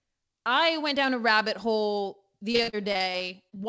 I went down a rabbit hole the other day